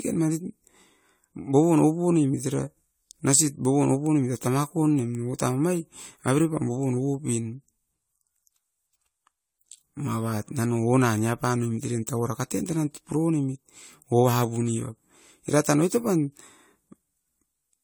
ongo pam minekera nasin era keripum tamakap paon pura punoimait ma ne moino oit purevait, wa moino minekera nasit bovon oupano pet tama kaap punim, ona niop pam tan. Sueane